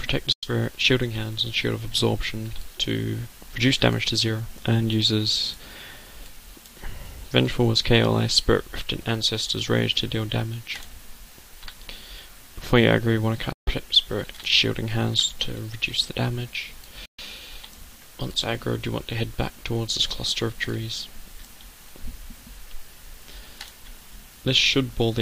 Protective Spirit, Shielding Hands and Shield of Absorption to reduce damage to zero, and uses Vengeful Was Khanhei, Spirit Rift and Ancestor's Rage to deal damage. Before you aggro, you want to cast Spirit Shielding Hands to reduce the damage. Once aggroed, you want to head back towards this cluster of trees. This should ball the